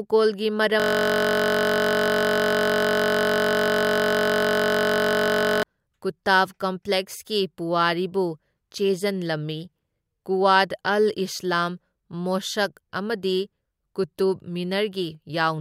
ꯅꯤꯡꯊꯧꯀꯣꯜꯒꯤ ꯃꯔꯝꯗ, ꯀꯨꯇꯕ ꯀꯝꯄ꯭ꯂꯦꯛꯁꯀꯤ ꯄꯨꯋꯥꯔꯤꯕꯨ ꯆꯦꯖꯟꯂꯝꯃꯤ, ꯀꯨꯋꯥꯠ ꯑꯜ ꯏꯁꯂꯥꯝ ꯃꯣꯁꯛ ꯑꯃꯗꯤ ꯀꯨꯇꯨꯕ ꯃꯤꯅꯥꯔꯒꯤ ꯌꯥꯎꯅ꯫